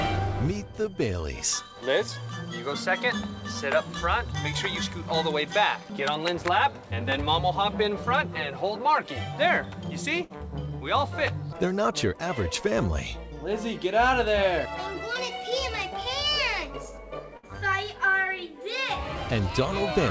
Meet the Baileys. Liz, you go second, sit up front, make sure you scoot all the way back. Get on Lynn's lap, and then Mom will hop in front and hold Marky. There, you see? We all fit. They're not your average family. Lizzie, get out of there. I'm going to pee in my pants. I already did. And Donald